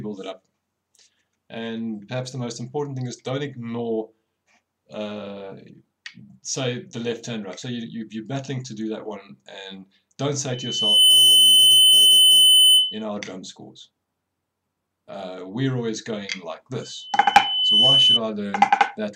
build it up. And perhaps the most important thing is don't ignore, uh, say, the left hand right. So you, you, you're battling to do that one, and don't say to yourself, oh, well, we never play that one in our drum scores. Uh, we're always going like this. So why should I learn that